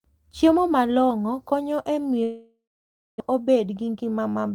Chiemo malong'o konyo e miyo obed gi ngima